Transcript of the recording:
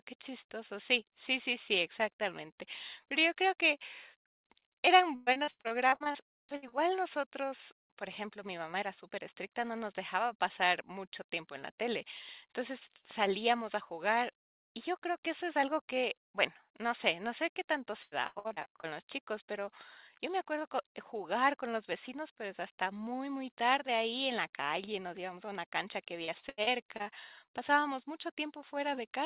Qué chistoso. Sí, sí, sí, sí, exactamente. Pero yo creo que Eran buenos programas, pero igual nosotros, por ejemplo, mi mamá era súper estricta, no nos dejaba pasar mucho tiempo en la tele. Entonces salíamos a jugar y yo creo que eso es algo que, bueno, no sé, no sé qué tanto se da ahora con los chicos, pero yo me acuerdo co- eh, jugar con los vecinos, pero es hasta muy, muy tarde ahí en la calle, nos íbamos a una cancha que había cerca, pasábamos mucho tiempo fuera de